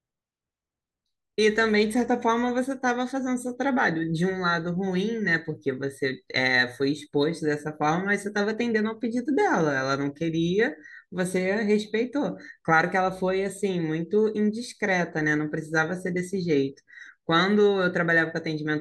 E também, de certa forma, você estava fazendo seu trabalho. De um lado ruim, né? Porque você é, foi exposto dessa forma, mas você estava atendendo ao pedido dela. Ela não queria, você respeitou. Claro que ela foi, assim, muito indiscreta, né? Não precisava ser desse jeito. Quando eu trabalhava com atendimento